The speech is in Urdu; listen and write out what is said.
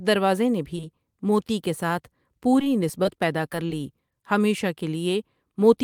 دروازے نے بھی موتی کے ساتھ پوری نسبت پیدا کر لی ہمیشہ کے لیے موتی